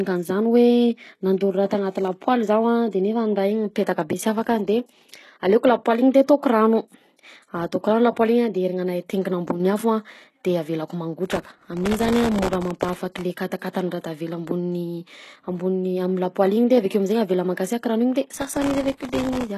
zany eo nandoro raha tanaty lapoaly zaho a de nefa raha iny mipetaka be sy afaka de aleko lapoaly iny de ataoko rano ataoko rano lapoaly a de aherinanahy atengina ambony afo a de avelako mangotraka amin'iny zany a mora mampafaky le katakatan'ny raha tavela ambony ambonin'ny amy lapoaly iny de avekeo amizegny avela magasiaka rano iny de sasana izy avekeo de iny izy